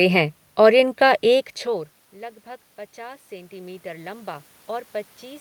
हैं और इनका एक छोर लगभग पचास सेंटीमीटर लंबा और पच्चीस